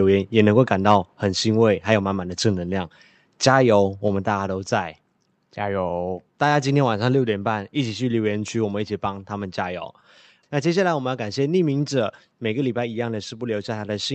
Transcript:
言也能够感到很欣慰，还有满满的正能量。加油，我们大家都在加油。大家今天晚上六点半一起去留言区，我们一起帮他们加油。那接下来我们要感谢匿名者，每个礼拜一样的是不留下他的姓